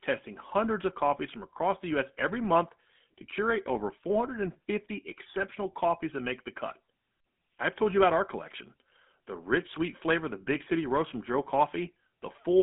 testing hundreds of coffees from across the US every month to curate over 450 exceptional coffees that make the cut. I've told you about our collection. The rich, sweet flavor of the Big City Roast from Joe Coffee, the full